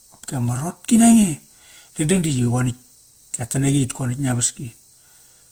ki ama rotki nange dadang da yi qonatk. Ya tanaqi i yit konatk ngia vaski.